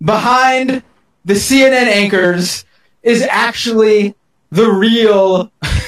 behind the CNN anchors is actually the real